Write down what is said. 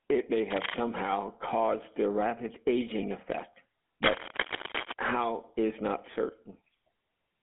It may have somehow caused the rapid aging effect, but how is not certain.